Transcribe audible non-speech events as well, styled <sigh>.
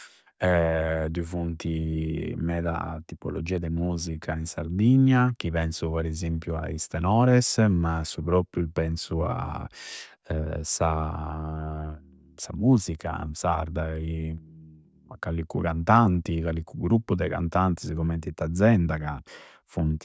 <hesitation> dui funti meda tipologia de musica in Sardigna, chi penzu po esempiu a is tenores, ma a su proppriu penzu a <laughs> sa musica sarda e callincu cantanti e callincu gruppu de cantantisi commenti i Tanzenda, ca funtisi